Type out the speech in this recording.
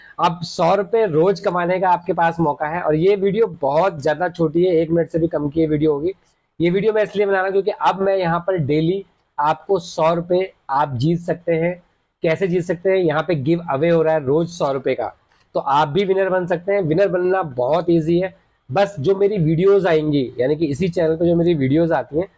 अब सौ रुपए रोज कमाने का आपके पास मौका है और ये वीडियो बहुत ज़्यादा छोटी है एक मिनट से भी कम की वीडियो होगी ये वीडियो मैं इसलिए बना रहा हूँ क्योंकि अब मैं यहाँ पर डेली आपको सौ रुपए आप जीत सकते हैं कैसे जीत सकते हैं यहाँ पे गिव अवे हो रहा है रोज सौ रुपए का तो आप भी विनर बन सकते हैं विनर बनना बहुत ईजी है बस जो मेरी वीडियोज आएंगी यानी कि इसी चैनल पर जो मेरी वीडियोज आती हैं